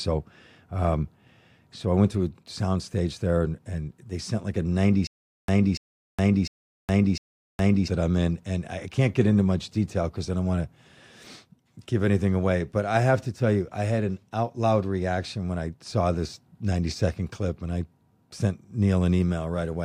so. Um, so I went to a sound stage there, and, and they sent like a 90 that I'm in, and I can't get into much detail because I don't want to give anything away. But I have to tell you, I had an out loud reaction when I saw this 90 second clip, and I sent Neil an email right away,